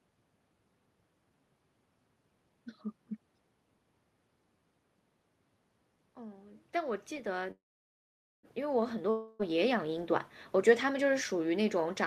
嗯，但我记得，因为我很多也养英短，我觉得他们就是属于那种长